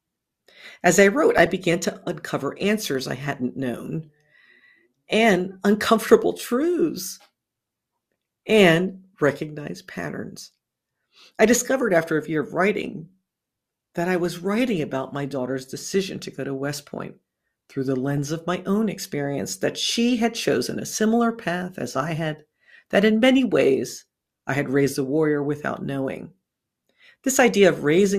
As I wrote, I began to uncover answers I hadn't known and uncomfortable truths and recognize patterns. I discovered after a year of writing that I was writing about my daughter's decision to go to West Point through the lens of my own experience that she had chosen a similar path as I had, that in many ways I had raised a warrior without knowing. This idea of raising